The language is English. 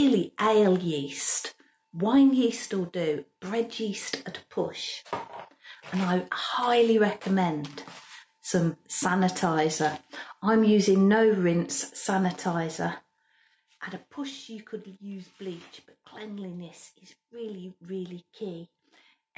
ale yeast Wine yeast will do, bread yeast at a push. And I highly recommend some sanitizer. I'm using no rinse sanitizer. At a push you could use bleach, but cleanliness is really, really key.